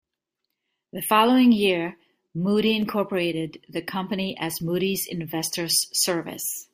The following year, Moody incorporated the company as Moody's Investors Service.